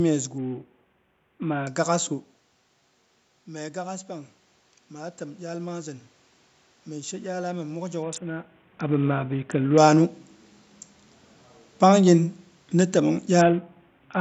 gimiyesgu maa gaa'ghasu. Mye gak'ghas pang maa təm iyal mangzin, min she iyala muri muk gyak'ghosina abin mabi kɨn iwanu. Pangnyin mi təmong iyal